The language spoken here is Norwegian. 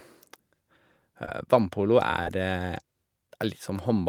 Vannpolo, er det er litt som håndball